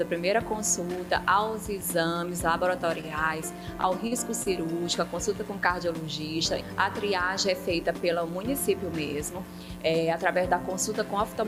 primeira consulta, aos exames laboratoriais, ao risco cirúrgico, a consulta com cardiologista. A triagem é feita pelo município mesmo, é, através da consulta com